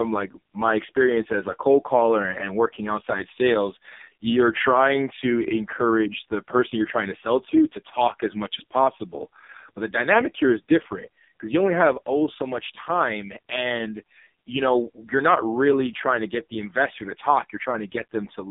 like my experience as a cold caller and working outside sales you're trying to encourage the person you're trying to sell to to talk as much as possible but the dynamic here is different because you only have oh so much time and you know, you're not really trying to get the investor to talk, you're trying to get them to